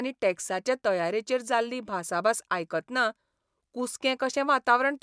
आनी टॅक्साचे तयारेचेर जाल्ली भासाभास आयकतना कुसकें कशें वातावरण